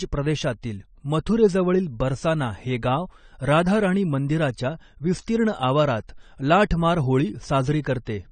प्रदेशातील मथुरेजवळील बरसाना हे गाव राधा राणी मंदिराच्या विस्तीर्ण आवारात लाठ मार होळी साजरी करते.